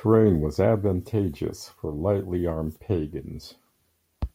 terrain was advantageous for lightly armed pagans.